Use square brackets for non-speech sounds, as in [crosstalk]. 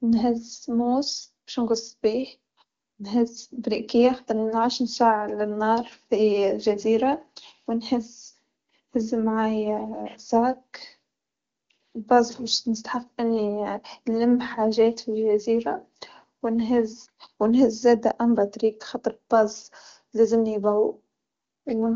،ملابس، وكتب، ما أظن راح أحتاج الشيء الخامس، الا- الا بعد راح أخذ خيمة من شان ننام فيها، بس [hesitation] طبعا أكل الشرب، الغدي تبعي، ملابس، كتب بتسليني طوال العام،